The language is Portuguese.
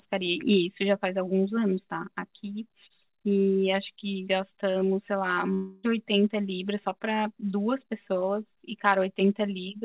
churrascaria, e isso já faz alguns anos, tá? Aqui, e acho que gastamos, sei lá, mais de 80 libras só para duas pessoas. E, cara, oitenta libras,